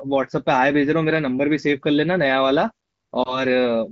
WhatsApp पे हाय भेज रहा हूँ मेरा नंबर भी सेव कर लेना नया वाला अ, मेरे